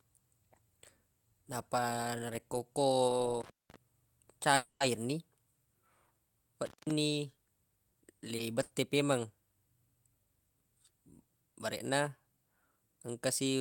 nappa narekko ko cair ni weddinni le bette pemeng bareq na engka si